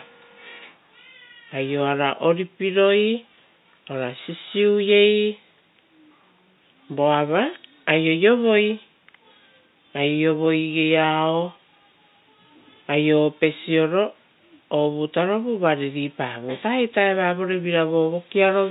aioara oripiroi ora sisiuiei voava aioiovoi igei ao aio opesioro ovutaro variripa vutaita eva vorevira vo vokiarovi